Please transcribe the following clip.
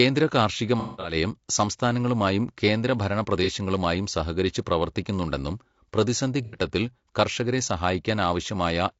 കേന്ദ്ര കാർഷിക മന്ത്രാലയം സംസ്ഥാനങ്ങളുമായും കേന്ദ്രഭരണപ്രദേശങ്ങളുമായും സഹകരിച്ചു പ്രവർത്തിക്കുന്നുണ്ടെന്നും പ്രതിസന്ധിഘട്ടത്തിൽ കർഷകരെ സഹായിക്കാൻ ആവശ്യമായ